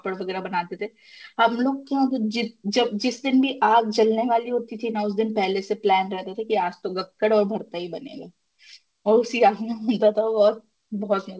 वगैरह बनाते थे हम लोग क्या तो जि, जब जिस दिन भी आग जलने वाली होती थी ना उस दिन पहले से प्लान रहता था कि आज तो गक्कड़ और भरता ही बनेगा और उसी आग में होता था और बहुत मजा